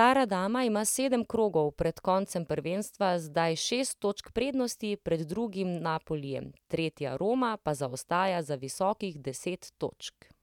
Stara dama ima sedem krogov pred koncem prvenstva zdaj šest točk prednosti pred drugim Napolijem, tretja Roma pa zaostaja za visokih deset točk.